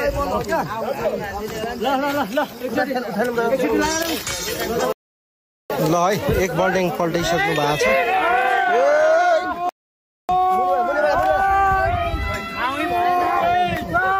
ल है एक बल्डिङ पल्टिसक्नु भएको छ